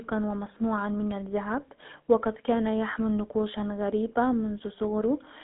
ومصنوعا من الذهب، وقد كان يحمل نقوشا غريبة منذ صغره.